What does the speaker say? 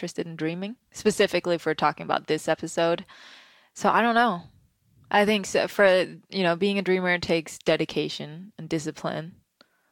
interested in dreaming, specifically if we're talking about this episode. So I don't know. I think so for you know being a dreamer takes dedication and discipline